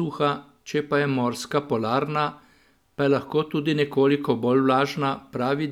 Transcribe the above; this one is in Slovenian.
suha, če pa je morska polarna, pa je lahko tudi nekoliko bolj vlažna, pravi